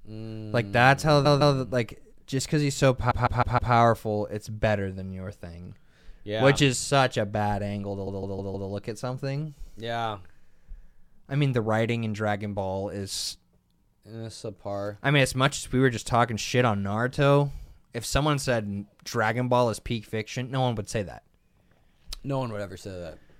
Mm. Like that's how the, like just because he's so powerful, it's better than your thing. Yeah. Which is such a bad angle to look at something. Yeah. I mean, the writing in Dragon Ball is. subpar. I mean, as much as we were just talking shit on Naruto, if someone said Dragon Ball is peak fiction, no one would say that. No one would ever say that.